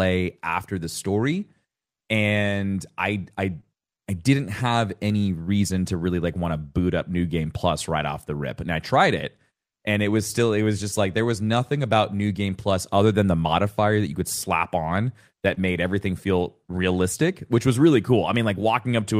play after the story, and I I I didn't have any reason to really like want to boot up New Game Plus right off the rip. And I tried it and it was still it was just like there was nothing about New Game Plus other than the modifier that you could slap on that made everything feel realistic, which was really cool. I mean, like walking up to